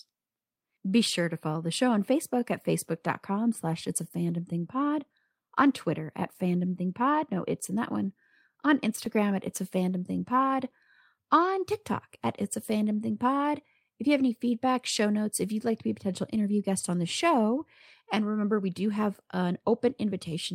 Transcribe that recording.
Be sure to follow the show on Facebook at facebook.com slash it's a fandom thing pod, on Twitter at fandom thing pod, no it's in that one, on Instagram at it's a fandom thing pod, on TikTok at It's a Fandom Thing Pod. If you have any feedback, show notes, if you'd like to be a potential interview guest on the show, and remember, we do have an open invitation